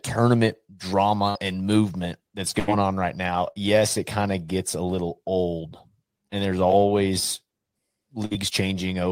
tournament drama and movement that's going on right now, yes, it kind of gets a little old. And there's always leagues changing